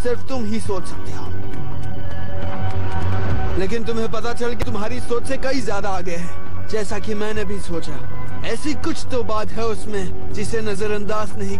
सिर्फ तुम ही सोच सकते हो लेकिन तुम्हें पता चल कि तुम्हारी सोच से कई ज्यादा आगे है जैसा कि मैंने भी सोचा ऐसी कुछ तो बात है उसमें जिसे नजरअंदाज नहीं